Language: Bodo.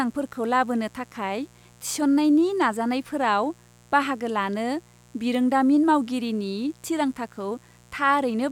लाबोनो थाखाय थिसननायनि नाजानायफोराव बाहागो लानो बिरोंदामिन मावगिरिनि थिरांथाखौ थारैनो